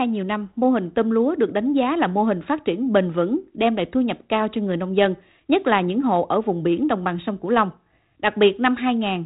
khai nhiều năm, mô hình tôm lúa được đánh giá là mô hình phát triển bền vững, đem lại thu nhập cao cho người nông dân, nhất là những hộ ở vùng biển đồng bằng sông Cửu Long. Đặc biệt năm 2000,